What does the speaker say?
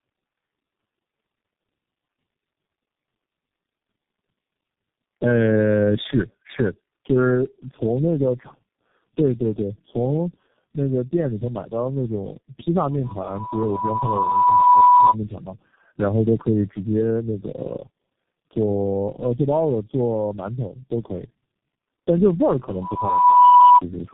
呃，是是，就是从那个厂，对对对，从那个店里头买到那种披萨面团，其实我之前看到有人说买那种披萨面团嘛，然后都可以直接那个做呃做包子、做馒头都可以，但就是味儿可能不太一样哈，就是